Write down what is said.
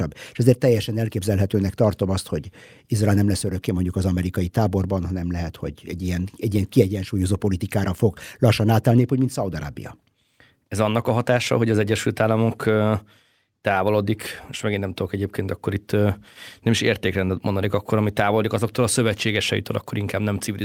És ezért teljesen elképzelhetőnek tartom azt, azt, hogy Izrael nem lesz örökké mondjuk az amerikai táborban, hanem lehet, hogy egy ilyen, egy ilyen kiegyensúlyozó politikára fog lassan átállni, hogy mint Szaudarábia. Ez annak a hatása, hogy az Egyesült Államok távolodik, és megint nem tudok egyébként akkor itt nem is értékrendet mondani, akkor ami távolodik azoktól a szövetségeseitől, akkor inkább nem